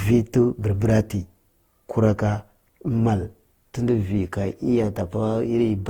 fi ti bur bur ati kura ka mal fifi ka iyati apa